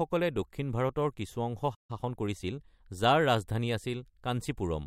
দক্ষিণ ভাৰতৰ কিছু অংশ শাসন কৰিছিল, যাৰ ৰাজধানী আছিল কাঞ্চিপুৰম।